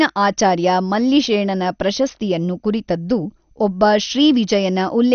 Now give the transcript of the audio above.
ಜೈನಆಚಾರ್ಯ ಮಲ್ಲಿಷೇಣನ ಪ್ರಶಸ್ತಿಯನ್ನು ಕುರಿತದ್ದು ಒಬ್ಬ ಶ್ರೀವಿಜಯನ